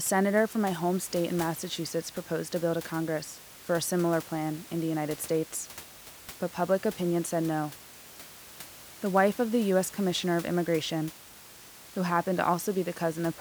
senator from my home state in Massachusetts proposed to build a Congress for a similar plan in the United States, but public opinion said no. The wife of the U.S. Commissioner of Immigration, who happened to also be the cousin of